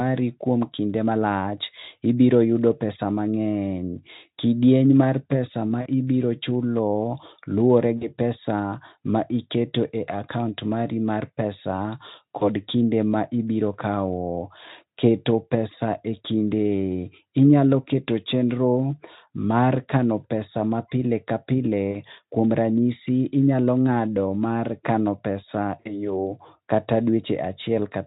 mari kuom kinde malach ibiro yudo pesa mangeny. kidieny mar pesa m ibiro chulo luwore pesa ma iketo e account mari mar pesa kod kinde ma ibiro kao. keto pesa e kinde. inyalo keto chendro mar keto pesa pile ka pile kuom ranysi inyalo ngado keto pesa dwe.